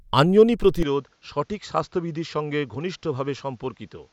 আঞ্জনি প্রতিরোধ, সঠিক স্বাস্থ্যবিধির সঙ্গে ঘনিষ্ঠভাবে সম্পর্কিত।